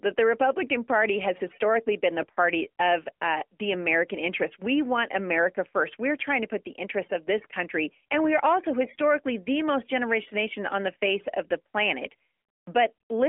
that the Republican Party has historically been the party of uh, the American interest. We want America first. We're trying to put the interests of this country, and we are also historically the most generous nation on the face of the planet. But